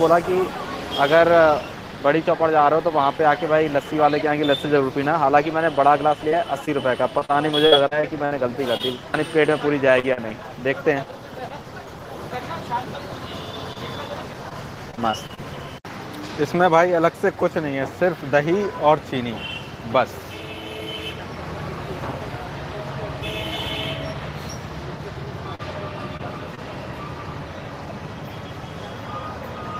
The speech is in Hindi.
बोला कि अगर बड़ी चौपड़ जा रहे हो तो वहाँ पे आके भाई लस्सी वाले के यहाँ की लस्सी ज़रूर पीना हालांकि मैंने बड़ा ग्लास लिया है अस्सी रुपये का पता नहीं मुझे लग रहा है कि मैंने गलती कर दी पानी पेट में पूरी जाएगी या नहीं देखते हैं मस्त इसमें भाई अलग से कुछ नहीं है सिर्फ दही और चीनी बस